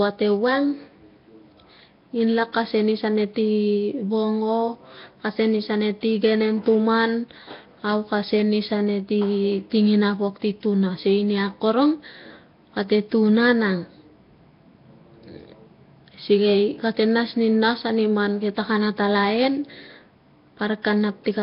buat ewang, nginlak ka senis ane ti vongo, ka senis ane ti igenen tuman, au ka senis ane ti, tingina pok, ti tuna sikei nia akorong kate tuna nang sikei kate nas ni nas ani man ke, takana ta lain, parik ka nap si